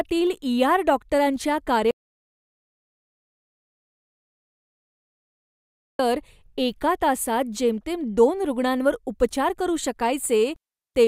ER. डॉक्टरांच्या कार्यक्षमतेची doctor एका तासात जेमतेम दोन रुग्णांवर उपचार करू शकायचे,